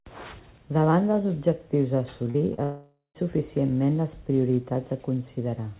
Davant dels objectius a assolir, suficientment les prioritats a considerar.